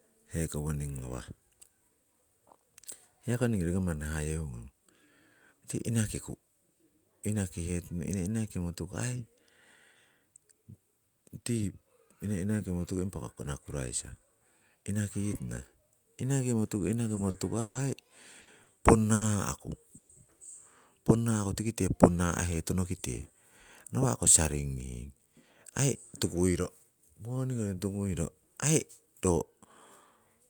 hekowoning ngawah. Hiyako ningii manni hayeungong tii inakiku inakihetana, inanakimotuku aii tii inanakimotuku, impako ana kuraisa, inakitana inakimotuku inakimotuku aii ponnaku, ponnaku tikite ponnahe tonokite nawa'ko saringing aii tukuiro, moni kori tukuiro aii ro